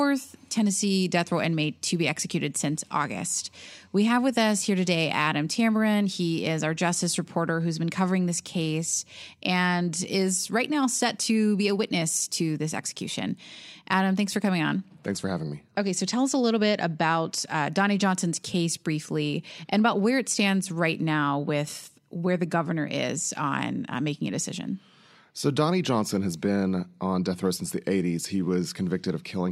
Tennessee death row inmate to be executed since August. We have with us here today Adam Tamburin. He is our justice reporter who's been covering this case and is right now set to be a witness to this execution. Adam, thanks for coming on. Thanks for having me. Okay, so tell us a little bit about uh, Donnie Johnson's case briefly and about where it stands right now with where the governor is on uh, making a decision. So Donnie Johnson has been on death row since the 80s. He was convicted of killing